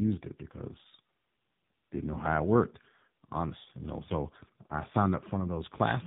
used it because didn't know how it worked. Honest, you know. So I signed up for one of those classes